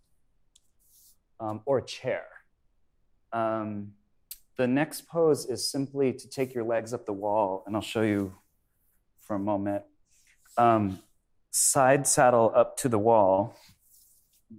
um, or a chair. Um, the next pose is simply to take your legs up the wall, and I'll show you for a moment. Um, side saddle up to the wall. I'm